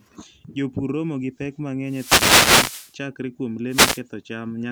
Jopur romo gi pek mang'eny e pidho cham, chakre kuom le maketho cham